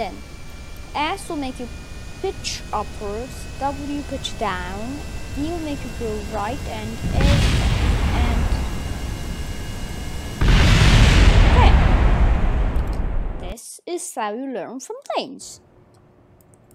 then S will make you pitch upwards, W pitch down, E will make you go right, and A and... Okay. This is how you learn from planes.